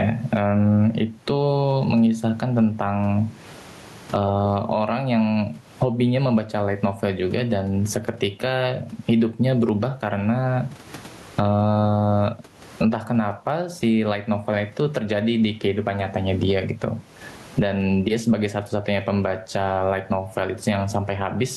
Em, itu mengisahkan tentang eh, orang yang hobinya membaca light novel juga dan seketika hidupnya berubah karena eh, entah kenapa si light novel itu terjadi di kehidupan nyatanya dia gitu. Dan dia sebagai satu-satunya pembaca light novel itu yang sampai habis,